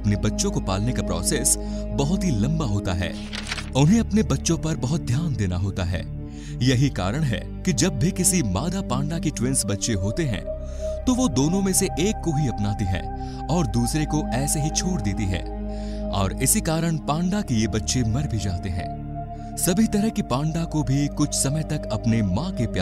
अपने बच्चों को पालने का प्रोसेस बहुत ही लंबा होता है उन्हें अपने बच्चों पर बहुत ध्यान देना होता है यही कारण है कि जब भी किसी मादा पांडा की ट्विंस बच्चे होते हैं तो वो दोनों में से एक को ही अपनाती है और दूसरे को ऐसे ही छोड़ देती है और इसी कारण पांडा के ये बच्चे मर भी जाते हैं सभी तरह की पांडा को भी कुछ समय तक अपने माँ के